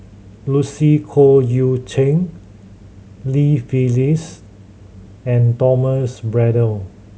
Lucy Koh Eu Cheng Li Phyllis and Thomas Braddell